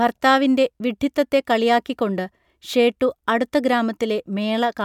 ഭർത്താവിൻറെ വിഡ്ഢിത്തത്തെ കളിയാക്കിക്കൊണ്ട് ഷേട്ടു അടുത്ത ഗ്രാമത്തിലെ മേള